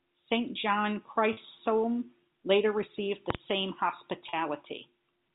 Saint John Chrysostom later received the same hospitality.